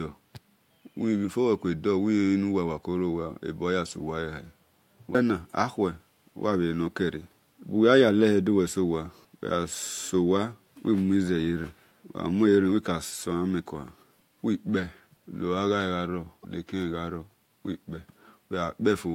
doh wikahen inuwa no korowa awe gha le bhor ele-na uwi-la bho akhue buwe khia ya hebebahe wi-kpe noha gha egharo, uwe gha luonifo